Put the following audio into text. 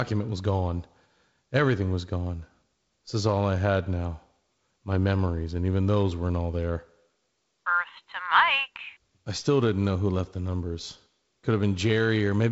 document was gone. Everything was gone. This is all I had now my memories, and even those weren't all there. Earth to Mike. I still didn't know who left the numbers. Could have been Jerry, or maybe